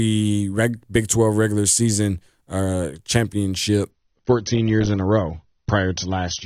the Big 12 regular season – uh, championship 14 years in a row prior to last